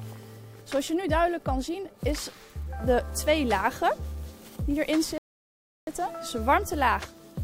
Zoals je nu duidelijk kan zien is de twee lagen die erin zitten. Dus de warmtelaag